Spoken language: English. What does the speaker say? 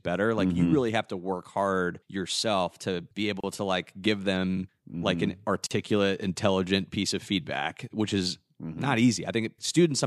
better, like mm-hmm. you really have to work hard yourself to be able to like give them mm-hmm. like an mm. articulate, intelligent piece of feedback, which is Mm-hmm. Not easy. I think students